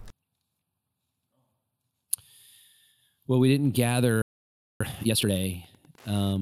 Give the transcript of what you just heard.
Well, we didn't gather yesterday, um,